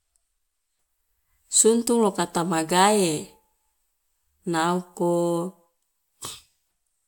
suntung loka ta magae, naoko